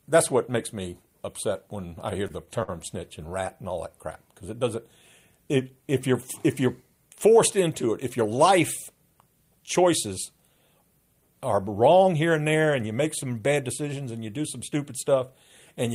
that's what makes me upset when I hear the term snitch and rat and all that crap because it doesn't. If if you're if you're forced into it, if your life choices are wrong here and there, and you make some bad decisions and you do some stupid stuff, and you